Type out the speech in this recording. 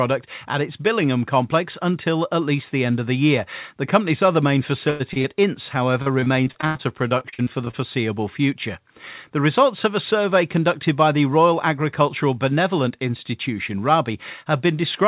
at its Billingham complex until at least the end of the year. The company's other main facility at Ince, however, remains out of production for the foreseeable future. The results of a survey conducted by the Royal Agricultural Benevolent Institution, RABI, have been described